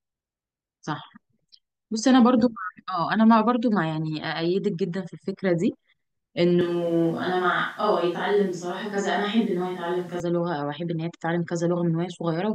صح بصي انا برضو اه انا مع برضو مع يعني ايدك جدا في الفكرة دي انه انا مع اه يتعلم بصراحه كذا انا احب ان هو يتعلم كذا لغه او احب ان هي تتعلم كذا لغه من وهي صغيره